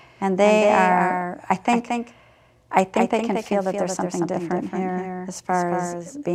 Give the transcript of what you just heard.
And they are, I think, I think they can feel that there's something different here as far as